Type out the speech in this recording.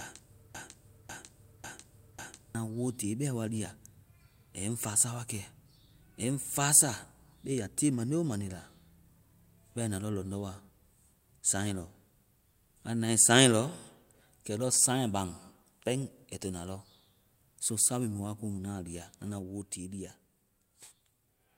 da. na wo te bɛ wa dia. Aa yɛ ŋ fasa wa kɛ. Aa yɛ ŋ fasa aa be ya tée mande o mande ya. Bɛma ai na lɔ lɔŋdɔ́ wa saŋgɛ lɔ. Aa nae saŋgɛ lɔ, kɛ lɔ saŋgɛ baŋ pɛŋ ai to na lɔ. so sabu bi wa komu na lia. Na na wo te lia.